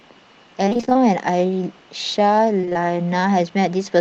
Alice Ong and Aisyah Lyana has met this